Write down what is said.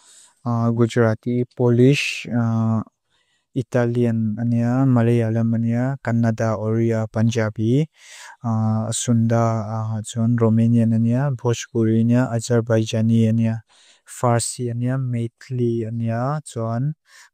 Gujarati, Polish, Italian, Malayalam, Kannada, Oriya, Punjabi, Malayalam, Punjabi, Sunda, Romanian, Bhojpuri, Azerbaijani, Farsi, Mithili,